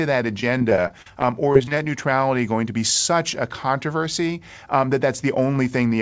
that agenda, um, or is net neutrality going to be such a controversy um, that that's the only thing the